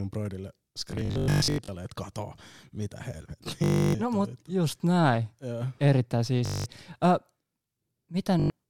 mun broidille screenshotin siitä, että kato, mitä helvettiä. no mut tullut. just näin. Joo. Erittäin siisti. Ö, miten,